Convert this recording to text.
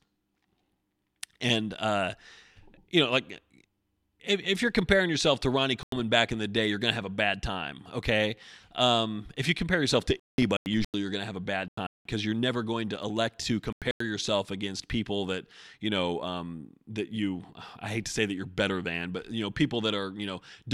and uh, you know like if, if, you're comparing yourself to ronnie coleman back in the day you're gonna have a bad time okay um, if you compare yourself to you're gonna have a bad because you're never going to elect to compare yourself against people that you know um, that you i hate to say that you're better than but you know people that are you know